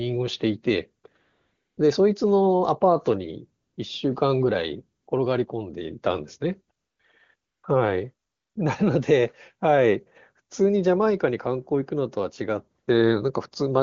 任をしていて、で、そいつのアパートに1週間ぐらい転がり込んでいたんですね。はい。なので、はい。普通にジャマイカに観光行くのとは違って、なんか普通街